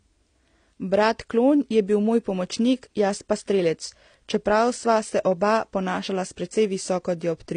Brat klon je bil moj pomočnik, jaz pa strelec, čeprav sva se oba ponašala s precej visoko dioptrijo.